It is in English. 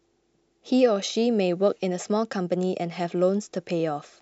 he or she may work in a small company and have loans to pay off